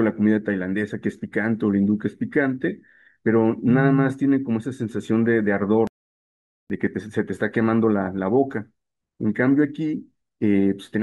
la comida tailandesa que es picante o la hindú que es picante, pero nada más tiene como esa sensación de, de ardor, de que te- se te está quemando la, la boca. En cambio aquí eh, pues